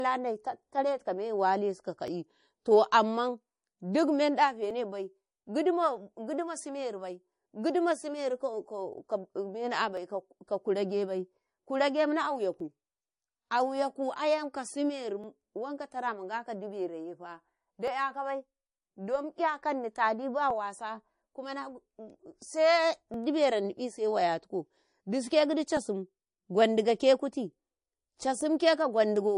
﻿Nalade tattaretu kame walesu ka ka'i to amma duk men dafene bai gigdima siimeri bai gigdima siimeri ka mena'a bai ka kurega bai, kuregefa na auyaku, auyaku ayam ka siimerim wan tara ma Nga ka diberoyefa dayaka bai don yakanni taadi ba wasa kawa sai dibero Nniƙi wayatiko disuke gigdi casim, gwadugoke kutii, casimke ka gwandugo